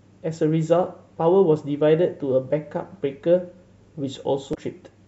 as a result power was divided to a backup breaker which also tripped